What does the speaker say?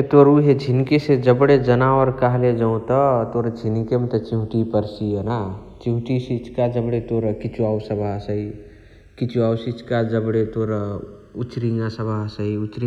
तोर उहे झिन्केसे जबणे जनावर कहाँले जौत तोर झिनकेमा चिहुटिया पर्सिय । चिहुटिया इचिका जबण तोर किचुवा सबह हसइ । किचुवावसे इचिका जबणे तोर उचारइङा सबह हसइ ।